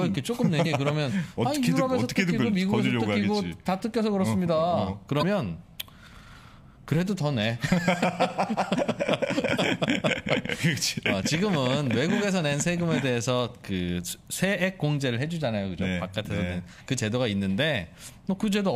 이렇게 조금 내니? 그러면 어떻게든, 아니 유럽에서 어떻게든 뜯기고 미국에서 뜯기고 하겠지. 다 뜯겨서 그렇습니다. 어, 어. 어. 그러면 그래도 더 내. 어, 지금은 외국에서 낸 세금에 대해서 그 세액 공제를 해주잖아요, 그죠? 네, 바깥에서 네. 그 제도가 있는데 뭐그 제도